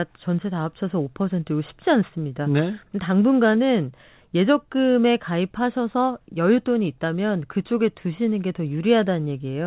전체 다 합쳐서 5%이고 쉽지 않습니다. 네. 당분간은 예적금에 가입하셔서 여윳돈이 있다면 그쪽에 두시는 게 더 유리하다는 얘기예요.